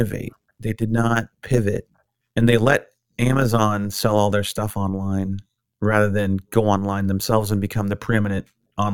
innovate. They did not pivot, and they let Amazon sell all their stuff online rather than go online themselves and become the preeminent